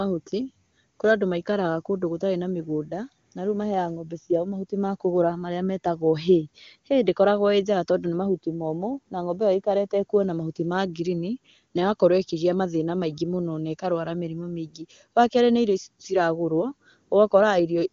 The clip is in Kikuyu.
mahuti, kũrĩ andũ maikaraga kũndũ gũtarĩ na mĩgũnda, na rĩu maheaga ng'ombe ciao mahuti makũgũra marĩa metagũo hay. Hay ndĩkoragũo ĩ njega tondũ nĩ mahuti momũ, na ng'ombe ĩyo yaikara ĩtekuona mahuti ma ngirini, naĩgakorũo ĩkĩgĩa mathĩna maingĩ mũno na ĩkarũara mĩrimũ mĩingĩ. Wakerĩ nĩ irio ici ciragũrũo, ũgakoraga irio